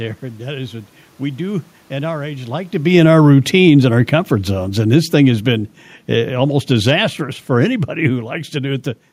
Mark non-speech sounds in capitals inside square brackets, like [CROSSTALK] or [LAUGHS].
there. [LAUGHS] That is that we do at our age like to be in our routines and our comfort zones, and this thing has been uh, almost disastrous for anybody who likes to do it the,